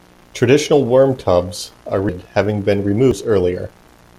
Traditional worm tubs are reinstated, having been removed years earlier.